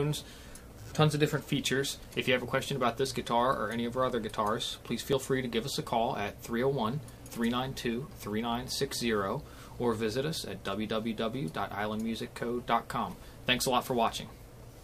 tones tons of different features. If you have a question about this guitar or any of our other guitars, please feel free to give us a call at 301 392 3960 or visit us at www.islandmusicco.com. Thanks a lot for watching.